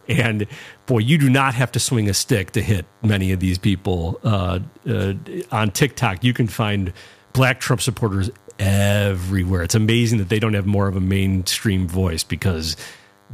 and boy, you do not have to swing a stick to hit many of these people uh, uh, on TikTok. You can find black Trump supporters everywhere. It's amazing that they don't have more of a mainstream voice because